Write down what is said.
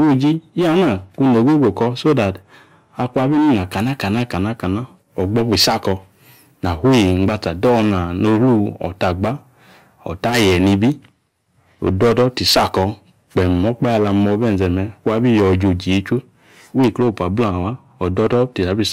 uji ya na kung nogogo ko so that akung abi na. Kanakana kana, ogbo̱gba isi ako. Na wi mgbatse ado na no ota agba ota yie nibi ododo tisi ako̱ kpem okpahe alamo ibenzo me̱ kung abi iji oji yichu wi hikere opu ablan awa. Ododo tabi si